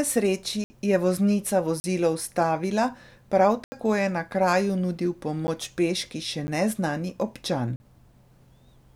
nesreči je voznica vozilo ustavila, prav tako je na kraju nudil pomoč peški še neznani občan.